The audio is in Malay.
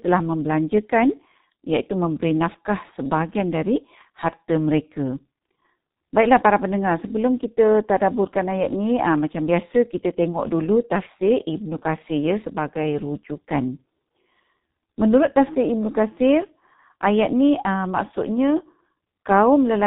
telah membelanjakan iaitu memberi nafkah sebahagian dari harta mereka. Baiklah para pendengar, sebelum kita tadaburkan ayat ni, ha, macam biasa kita tengok dulu tafsir Ibn Kasir ya sebagai rujukan. Menurut tafsir Ibn Kasir, ayat ni ha, maksudnya kaum